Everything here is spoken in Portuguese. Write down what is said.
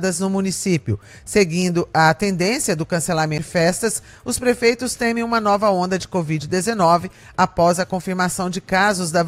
no município. Seguindo a tendência do cancelamento de festas, os prefeitos temem uma nova onda de Covid-19 após a confirmação de casos da